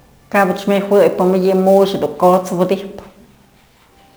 Kap ëch nëjuëy pa'a mëdyë mu'ux dun kot's widyjpë.